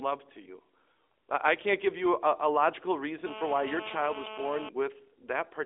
love to you. I can't give you a, a logical reason for why your child was born with that